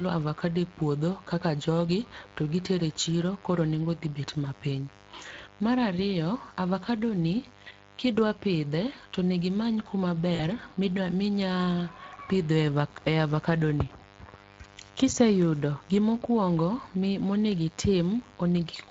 avocado e puodho kaka jogi to gitero e chiro koro nengo dhi bet mapiny. Mar ariyo, avocado ni kidwa pidhe tonegi many kuma ber minyapidhe avocado ni. Kiseyudo gimokuongo monegitim, onegi